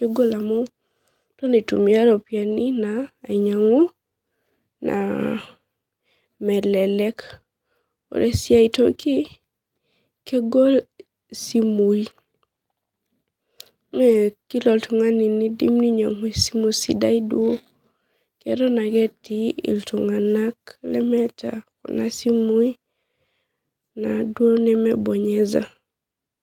kegol amu iton aitumia ropiyani ainyangu neaku melek ore si aitoki na kegol isimui mekila oltungani nidim ninyangu esimu sidia atan ake etii ltunganak lemeeta kuna simui namaa bonyeza